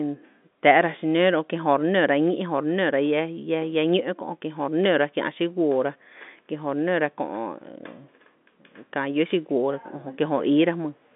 re tⱥⱥ’ra xinǿǿ ro’ kie jö re nǿra ñí kie’ jö re nǿra llⱥ llⱥ ñǿ’ kö’, jö re nǿra kiä’ xíguoora kí jö re nǿra kö kää llǿ’ xí guoora kö’ kie jö re íira jmyy.